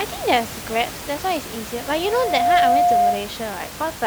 I think there is grabs that's why it's easier like you know that time I went to Malaysia [right] cause